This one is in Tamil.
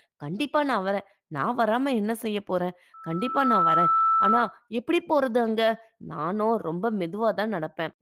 கண்டிப்பா நான் வரேன். நான் வராம என்ன செய்ய போறேன்? கண்டிப்பா நான் வரேன். ஆனா எப்படி போறது அங்க? நானும் ரொம்ப மெதுவா தான் நடப்பேன்.